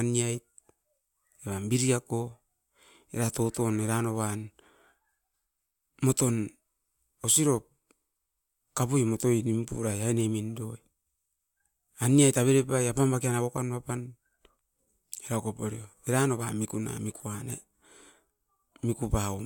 ni ai, eram biriako, era toton eran novan moton osirop kapui motoi nim purai ainemin doi. Aniat avere pai apam aken avokan nua pan. Era koporio. Eran oupa mikuna mikuan na, miku pau om